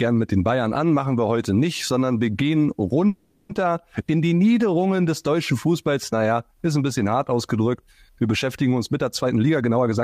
gern mit den Bayern an, machen wir heute nicht, sondern wir gehen runter in die Niederungen des deutschen Fußballs. Naja, ist ein bisschen hart ausgedrückt. Wir beschäftigen uns mit der zweiten Liga, genauer gesagt